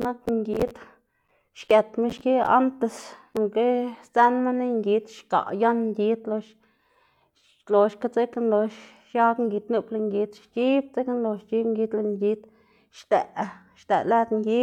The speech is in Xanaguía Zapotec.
nak ngid xgëtma xki antes nonga sdzënma niy ngid xgaꞌ yan ngid lox loxga dzekna lox xiag ngid nup lëꞌ ngid xc̲h̲ib dzekna lox xc̲h̲ib ngid lëꞌ ngid xdëꞌ xdëꞌ lëd ngid